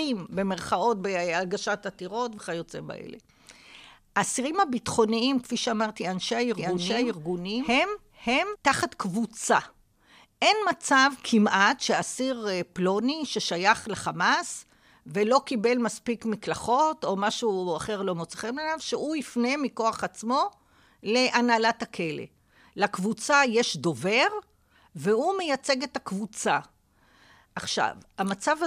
במרכאות, בהגשת עתירות וכיוצא באלה. האסירים הביטחוניים, כפי שאמרתי, אנשי הארגונים, הם תחת קבוצה. אין מצב כמעט שאסיר אה, פלוני ששייך לחמאס ולא קיבל מספיק מקלחות, או משהו אחר לא מוצא חן בעיניו, שהוא יפנה מכוח עצמו להנהלת הכלא. לקבוצה יש דובר, והוא מייצג את הקבוצה. עכשיו, המצב